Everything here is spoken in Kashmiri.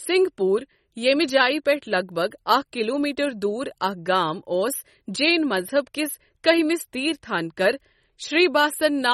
سِنٛگھ پوٗر، ییٚمہِ جایہِ پیٚٹھٕہ لگ بگ اَکھ کِلومیٖٹر دوٗر اَکھ گام، اوس جین مذہب کِس کٔہِمِس تِیرتھانکر، شرییاسن